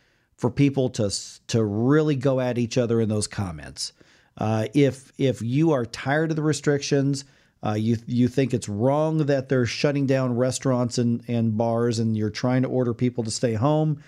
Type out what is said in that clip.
for people to to really go at each other in those comments. Uh, if if you are tired of the restrictions, uh, you you think it's wrong that they're shutting down restaurants and, and bars and you're trying to order people to stay home.